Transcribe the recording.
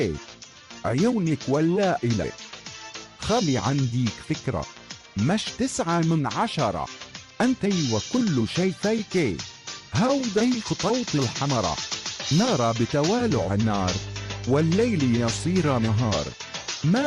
عيونك ولا إلي خلي عنديك فكرة مش تسعة من عشرة أنتي وكل شي فيكي هودي خطوط الحمره نرى بتوالع النار والليل يصير نهار ما